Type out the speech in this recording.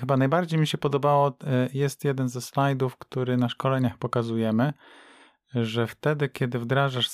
chyba najbardziej mi się podobało, e, jest jeden ze slajdów, który na szkoleniach pokazujemy, że wtedy, kiedy wdrażasz